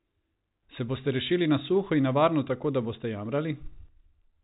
Se boste rešili na suho in na varno tako, da boste jamrali?